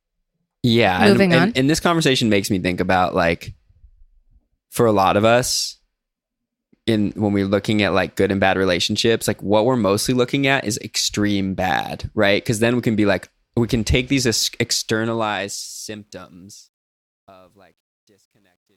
yeah. Moving and, on. And, and this conversation makes me think about like for a lot of us in when we're looking at like good and bad relationships, like what we're mostly looking at is extreme bad, right? Because then we can be like, we can take these ex- externalized symptoms of like disconnected